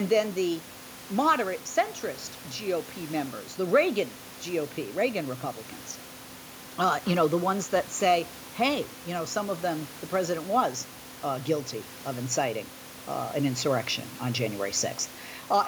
then the moderate centrist GOP members, the Reagan GOP, Reagan Republicans, uh, you know, the ones that say hey, you know, some of them, the president was uh, guilty of inciting uh, an insurrection on January 6th. Uh,